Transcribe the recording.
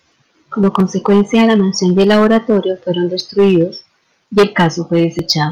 Como consecuencia, la mansión y el laboratorio fueron destruidos, y el caso fue desechado.